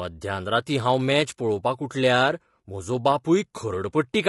मध्यानरातीं हांव मॅच पळोवपाक उठल्यार म्हजो बापूय खरडपट्टी